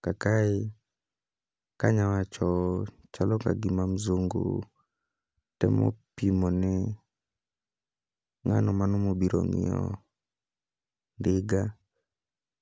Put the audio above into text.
Kaka i kanya wacho chalo ka gima mzungu temo pimo ne ng'ano mano mobiro ng'iweo ndiga,